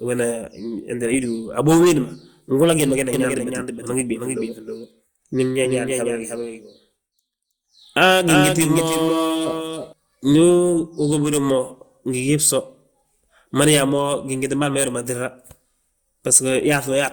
ugeenan wentele widu abów wiindi ma, ngula giindi ma geenan yaanti batí. Unangi ɓéŧ nduulu, ndi ñe nyaande habe wi gíw. Haa gin gitin mo, ndu ugóbir mo ngi gii bso, mada yaa mo gingiti ma mada matirra, bbasgo yaaŧi ma yaata